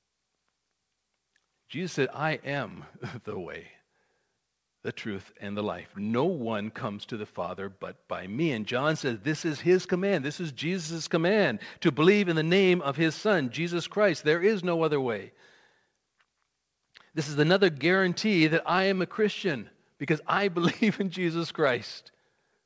Jesus said, I am the way, the truth, and the life. No one comes to the Father but by me. And John says this is his command. This is Jesus' command to believe in the name of his Son, Jesus Christ. There is no other way. This is another guarantee that I am a Christian because I believe in Jesus Christ.